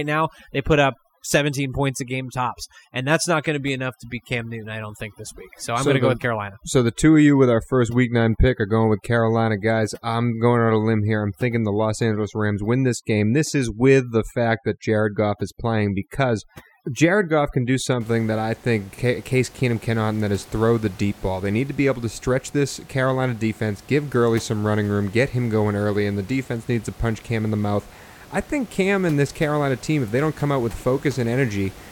now, they put up 17 points a game tops, and that's not going to be enough to beat Cam Newton, I don't think, this week. So I'm so going to go with Carolina. So the two of you with our first Week Nine pick are going with Carolina, guys. I'm going out on a limb here. I'm thinking the Los Angeles Rams win this game. This is with the fact that Jared Goff is playing because – Jared Goff can do something that I think Case Keenum cannot, and that is throw the deep ball. They need to be able to stretch this Carolina defense, give Gurley some running room, get him going early, and the defense needs to punch Cam in the mouth. I think Cam and this Carolina team, if they don't come out with focus and energy,